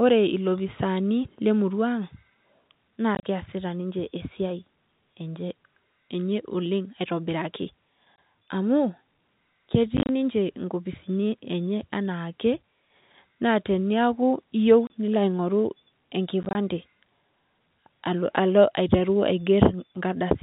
Ore iloopisani le murua ang' naa keesita ninche esiai enye oleng' aitobiraki, amuu ketii ninche inkopisini enye enakee naa tenayaku iyeu nilo aing'oru enkipande alo aiteru aiger inkardasini